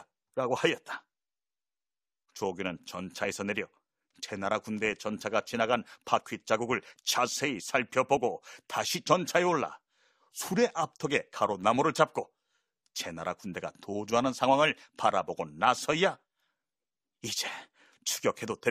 라고 하였다. 조기는 전차에서 내려 제 나라 군대의 전차가 지나간 바퀴 자국을 자세히 살펴보고 다시 전차에 올라 술의 앞턱에 가로나무를 잡고 제 나라 군대가 도주하는 상황을 바라보고 나서야 이제 추격해도